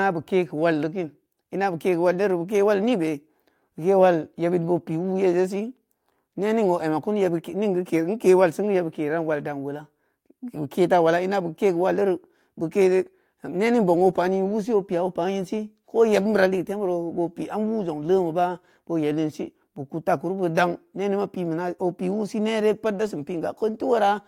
beu ke keu wal de kin ina beu kekeu wal yeru beu ke keu wal nibei i kewal yebeud boo pi wuu ye je si ne ning o ema kunu yebbeud ke ning geu in ke wal seng geu yebbeud ken dan wal dan wola inketa wala ina beu ke keu wal yeri beu keiri ne ning bong o pan in wuuse o piya o pan in wusi ko yebm beura ligeu temuro bo pi am wuu jong lee meb’a boo yel in si beu kudta keu kuru beu dang nening ma pinbe na opi wuu si nere pat da sin pin ga tu wora